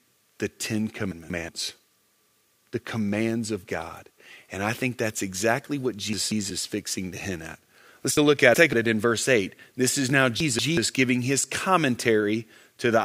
the Ten Commandments the commands of God. And I think that's exactly what Jesus is fixing to hint at. Let's take a look at it in verse 8. This is now Jesus giving his commentary to the